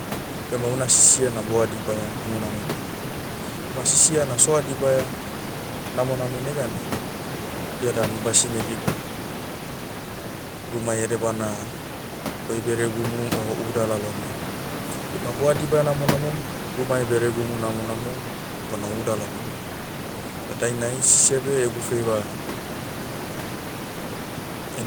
bema una sisia na boha dibaia namonamom neganai. Bema sisia na soha dibaia, namonamo neganai, ia danu basine dibam, rumai edebana, oi beregumum o uda lalonai. Bema boha dibaia namonamom, rumai beregumu namonamom, bona uda lalonai. Na dainai, sisia beh egu feiva,